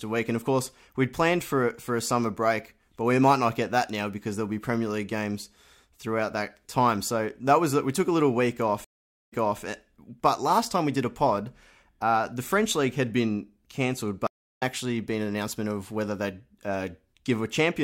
a week. And of course, we'd planned for, for a summer break, but we might not get that now because there'll be Premier League games throughout that time. So that was, we took a little week off. Eh, but last time we did a pod, uh, the French league had been cancelled, but actually been an announcement of whether they'd uh, give a champion